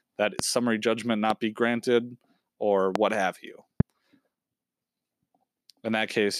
that summary judgment not be granted or what have you in that case,